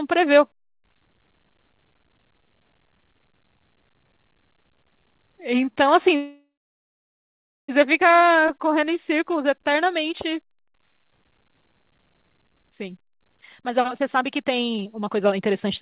não preveu. Então, assim, você fica correndo em círculos eternamente. Sim. Mas ó, você sabe que tem uma coisa interessante